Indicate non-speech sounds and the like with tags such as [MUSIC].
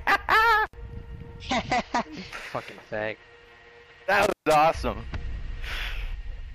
[LAUGHS] Fucking fag. That awesome.